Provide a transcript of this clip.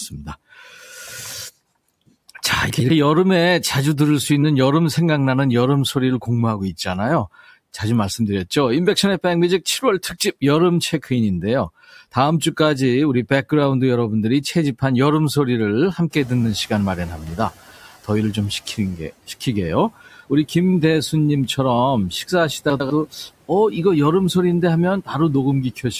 드리겠습니다. 자, 이렇게 여름에 자주 들을 수 있는 여름 생각나는 여름 소리를 공모하고 있잖아요. 자주 말씀드렸죠. 인백션의 백뮤직 7월 특집 여름 체크인인데요. 다음 주까지 우리 백그라운드 여러분들이 채집한 여름 소리를 함께 듣는 시간 마련합니다. 더위를 좀 식히는 게, 식히게요. 우리 김대수님처럼 식사하시다가도, 어, 이거 여름 소리인데 하면 바로 녹음기